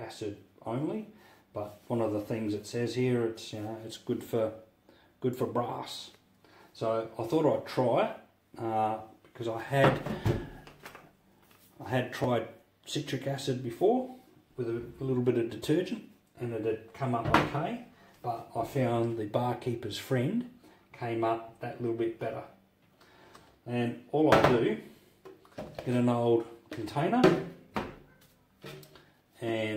acid only, but one of the things it says here, it's you know it's good for good for brass. So I thought I'd try it uh, because I had I had tried citric acid before with a, a little bit of detergent, and it had come up okay. But I found the Bar Keepers Friend came up that little bit better. And all I do, get an old container and